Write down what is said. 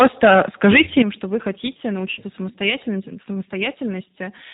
Просто скажите им, что вы хотите научиться самостоятельности, самостоятельности